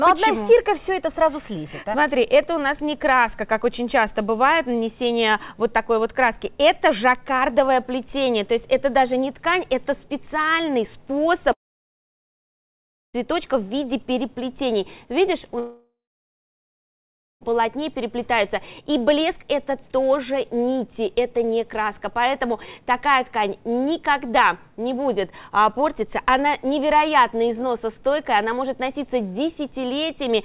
Но Почему? одна стирка все это сразу слезет. А? Смотри, это у нас не краска, как очень часто бывает, нанесение вот такой вот краски. Это жаккардовое плетение. То есть это даже не ткань, это специальный способ цветочков в виде переплетений. Видишь, у полотне переплетаются. И блеск это тоже нити, это не краска. Поэтому такая ткань никогда не будет а, портиться. Она невероятно износостойкая, она может носиться десятилетиями.